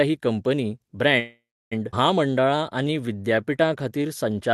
ही company, brand, म्हामंडळां आनी विद्यापिठांखातीर संचारण,